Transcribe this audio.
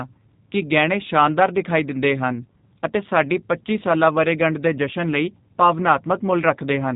ਕਿ ਗਹਿਣੇ ਸ਼ਾਨਦਾਰ ਦਿਖਾਈ ਦਿੰਦੇ ਹਨ ਅਤੇ ਸਾਡੀ ਪੱਚੀ ਸਾਲਾ ਵਰ੍ਹੇਗੰਢ ਦੇ ਜਸ਼ਨ ਲਈ ਭਾਵਨਾਤਮਕ ਮੁੱਲ ਰੱਖਦੇ ਹਨ।